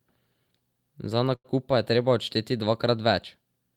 Za nakup pa je treba odšteti dvakrat več.